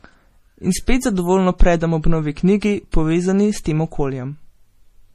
In spet zadovoljno predem ob novi knjigi, povezani s tem okoljem!